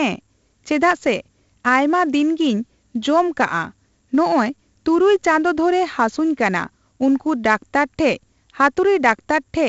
ᱦᱮᱸ ᱪᱮᱫᱟᱜ ᱥᱮ ᱟᱭᱢᱟ ᱫᱤᱱ ᱜᱤᱧ ᱡᱚᱢ ᱠᱟᱜᱼᱟ ᱱᱚᱜᱼᱚᱭ ᱛᱩᱨᱩᱭ ᱪᱟᱸᱫᱚ ᱫᱷᱚᱨᱮ ᱦᱟᱹᱥᱩᱧ ᱠᱟᱱᱟ ᱩᱱᱠᱩ ᱰᱟᱠᱛᱟᱨ ᱴᱷᱮᱡ ᱦᱟᱹᱛᱩᱲᱤ ᱰᱟᱠᱛᱟᱨ ᱴᱷᱮᱡ